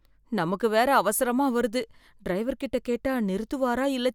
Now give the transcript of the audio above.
நாமுக்கு வேர அவசரமா வருது, டிரைவர்கிட்ட கேட்டா நிறுத்துவாரா இல்ல